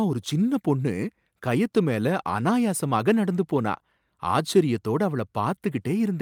ஒரு சின்ன பொண்ணு கயத்துமேல அனாயாசமாக நடந்து போனா! ஆச்சரியத்தோட அவள பாத்துக்கிட்டே இருந்தேன்.